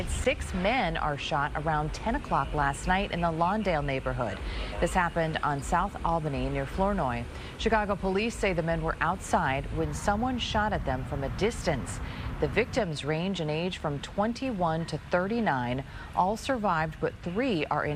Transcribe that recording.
six men are shot around 10 o'clock last night in the Lawndale neighborhood. This happened on South Albany near Flournoy. Chicago police say the men were outside when someone shot at them from a distance. The victims range in age from 21 to 39. All survived, but three are in